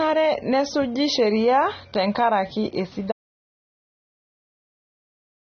Kenare nesuji sheria tenkaraki esidano